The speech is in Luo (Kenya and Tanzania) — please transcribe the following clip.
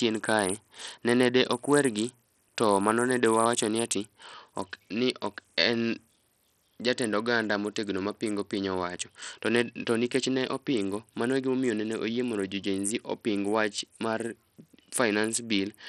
chien kae, nene de okwergi to mano dine wawacho ni ati ok ni ok en jatend oganda motegno mapingo piny owacho. To nikech ne opingo mano egima omiyo ne oyie mondo jo Gen z oping wach mar finance bill